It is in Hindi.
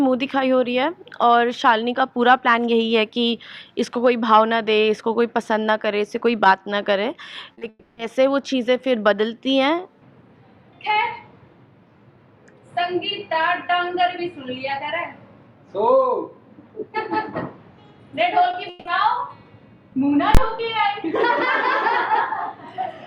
मुंह दिखाई हो रही है और शालिनी का पूरा प्लान यही है कि इसको कोई भाव ना दे इसको कोई पसंद ना करे इससे कोई बात ना करे लेकिन कैसे वो चीज़ें फिर बदलती हैं खैर संगीता डांगर भी सुन लिया कर सो ने ढोलकी बजाओ मुना ढोके आई